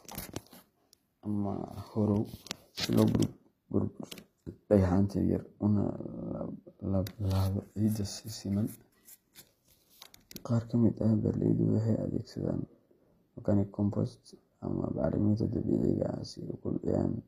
ama harrow si loo burburiyo dhagxaanta yaryar una laab-laabo ciidda si siman. Qaar ka mid ah beeralaydu waxay adeegsadaan organic compost ama bacriminta dabiiciga ah si ay u kobciyaan